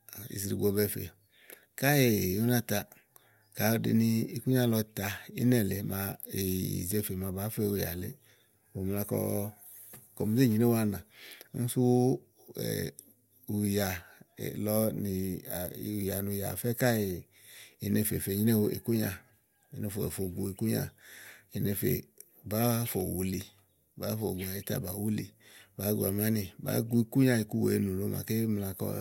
ìzri gbo be fè. Káèè ú ná taà, ka ù ɖi ni ikúnya lɔ tàa ìnɛ lèe màa ìyìze fè màa bàá fe ùyà lèeè, ù mla kɔ, kɔm zé nyrèéwu anà úni sú ùyà lɔ nì ìyì ìyì àfɛ̀ káèè ine fè fe nyréwu ikúnyà i no fo gu ikúnyà, ine fe, bàáa fò wu uli bàáa fò gu àyíta bà wú uli bàáa gu amánì bàáa gu ikúnyà iku wèe nùlu màaké mla kɔ